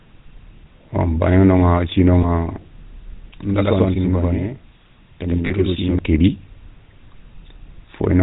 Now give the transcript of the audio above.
bané yi noηa a sinoηa nda sou yani siné bané, tandjiké do sino kébi, foya